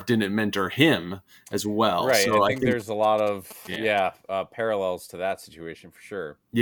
didn't mentor him as well. Right. So I, I think, think, there's a lot of yeah, yeah uh, parallels to that situation for sure.